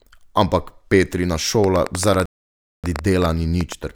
Ampak Petrina šola zaradi dela ni nič trpela.